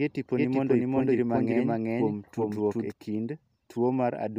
tiponi mondo ipuonjri mang'eny kuom tudruok e kind tuo mar